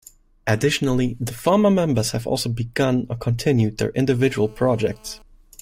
Additionally, the former members have also begun or continued their individual projects.